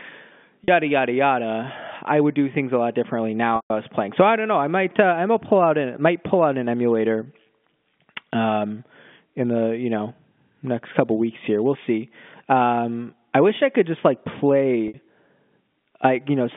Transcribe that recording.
yada yada yada i would do things a lot differently now i was playing so i don't know i might uh, i might pull out an might pull out an emulator um in the you know next couple weeks here we'll see um i wish i could just like play i you know since